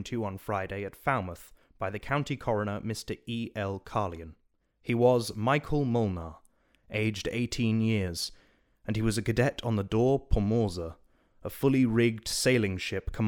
into on Friday at Falmouth by the county coroner Mr. E. L. Carlyon. He was Michael Molnar, aged 18 years, and he was a cadet on the Dar Pomorza, a fully rigged sailing ship